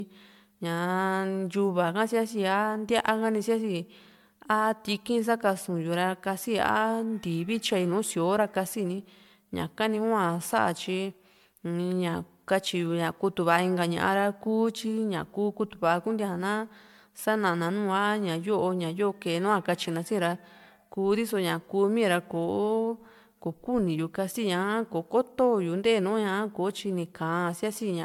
ña yuva ka siassi a ntía ka ni siasi a tiki´n sakasu yu ra kási a ntivi tyai nùù síoo ra kasini ñaka ni hua sá tyi m ñakatyi yu kutuva inka ñaa ra kú tyi ñaku kutuva kuntíaa ña sa´nana nú a ñayo ñayo kee nu´a katyina si ra kuu riso ña ku mii ra kò´o kuniyu kasi ñaka kò´o koto yu ntee nuña´a tyi nu kaan síasi